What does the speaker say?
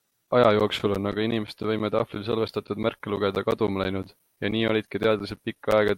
Aja jooksul on aga inimeste võime tahvlil salvestatud märke lugeda kaduma läinud ja nii olidki teadlased pikka aega